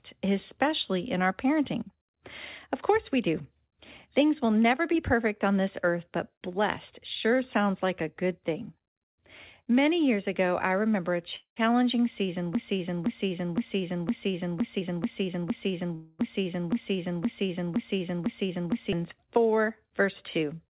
especially in our parenting? Of course we do. Things will never be perfect on this earth, but blessed sure sounds like a good thing. Many years ago, I remember a challenging season 4, verse 2.